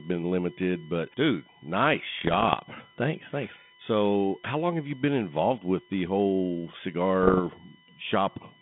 been limited. But dude, nice shop. Thanks, thanks. So, how long have you been involved with the whole cigar shop